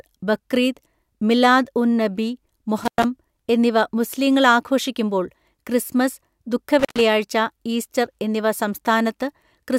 ബക്രീദ്, മിലാദ് ഉൻ നബി, മുഹറം എന്നിവ മുസ്ലീങ്ങൾ ആഘോഷിക്കുമ്പോൾ ക്രിസ്മസ്, ദുഃഖവെള്ളിയാഴ്ച, ഈസ്റ്റർ എന്നിവ സംസ്ഥാനത്ത്